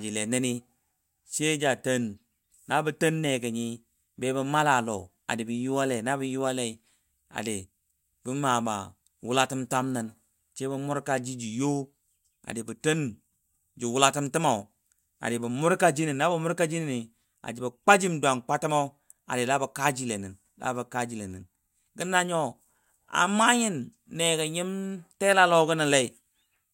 Le nəni she ja ten, na bə ten n gƏ nyi, be bə maLa Lɔ a di bə yʊwaLe na bəyʊwai adi ba maa maa. WʊLatəm twam nən she bə murkaji j1 yo adi bə ten jə wʊlatəm təmɔ adi bə mʊrka ji nən nabə murkaji nə ni adi bə kwajim dwang kwatəmɔ adi Laa bə kaaji Le nən Laa bə kaa Ji Le nən. Gə nanyo a maa nyin nego nyim tela lɔgənɔ ganɔ lei,